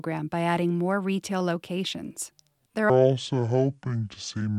program by adding more retail locations. They're also hoping to see